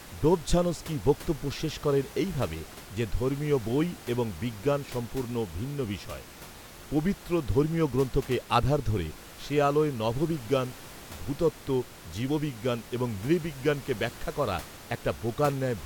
Dobzhansky বক্তব্য শেষ করেন এইভাবে যে, ধর্মীয় বই এবং বিজ্ঞান সম্পূর্ণ ভিন্ন বিষয়, "পবিত্র ধর্মীয় গ্রন্থকে আধার ধরে, সে আলোয় নভোবিজ্ঞান, ভূতত্ব, জীববিজ্ঞান এবং নৃবিজ্ঞানকে ব্যাখ্যা করা, একটা বোকার ন্যায়